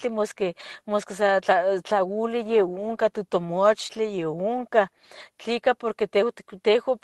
masqui masqui sa tla tlaole, ya ohnca totomochtli ya ohnca, tleca porque tehua it tehua